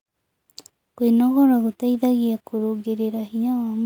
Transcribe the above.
Kwĩnogora gũteĩthagĩa kũrũngĩrĩrĩa hinya wa